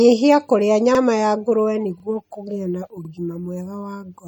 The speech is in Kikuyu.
Nyihia kũrĩa nyama ya ngũrũwe nĩguo kũgĩa na ũgima mwega wa ngoro.